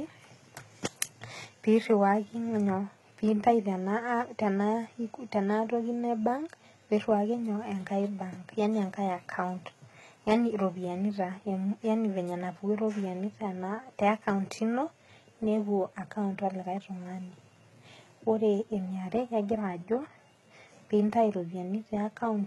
pee iriwaki iropiani, pee intayu tena toki e bank, pee iriwaki enkai akaount. Yaani naiko pee epuku iropiani te akaount ino nepuo akaount olikai tung'ani. Ore ene are, egira ajo pee intayu iropiani te akaount